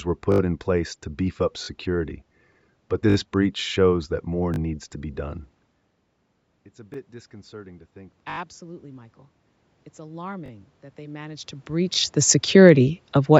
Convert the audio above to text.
were put in place to beef up security, but this breach shows that more needs to be done. It's a bit disconcerting to think. Absolutely, Michael. It's alarming that they managed to breach the security of what